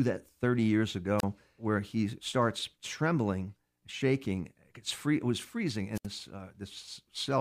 that 30 years ago where he starts trembling, shaking. It's free. It was freezing in this uh, this cell